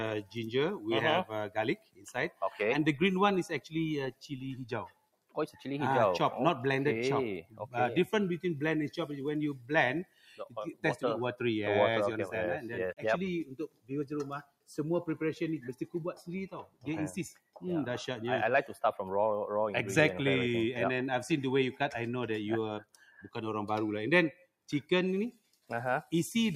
ginger, we mm-hmm. uh -huh. have garlic inside. Okay. And the green one is actually uh, chili hijau. Oh, it's a chili ah, hijau. Uh, chop, okay. not blended chop. Okay. Uh, different between blend and chop is when you blend, it tastes to be watery. Yes, water, you okay, understand? Yes. Eh? And then yep. Actually, yep. untuk viewers di rumah, semua preparation ni mesti aku buat sendiri tau. Dia okay. insist. Hmm, yeah. Hmm, dahsyatnya. I, I like to start from raw, raw ingredients. Exactly. And, and yep. then I've seen the way you cut, I know that you are bukan orang baru lah. And then, chicken ni, uh -huh. isi